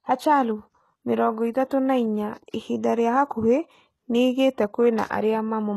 Hachalu, mirongo ithatũ na inya, ihinda ria hakuhi niagite kwina aria